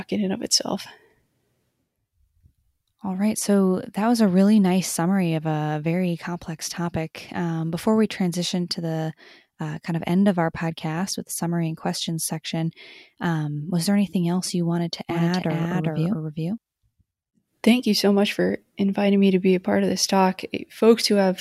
in and of itself. All right, so that was a really nice summary of a very complex topic. Um, before we transition to the uh, kind of end of our podcast with the summary and questions section, um, was there anything else you wanted to add or, or review? Thank you so much for inviting me to be a part of this talk. Eh, folks who have